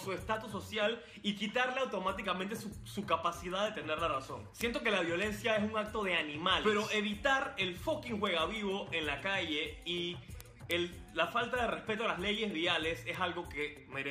su estatus social y quitarle automáticamente su, capacidad de tener la razón. Siento que la violencia es un acto de animal, pero evitar el fucking juega vivo en la calle y el, la falta de respeto a las leyes viales es algo que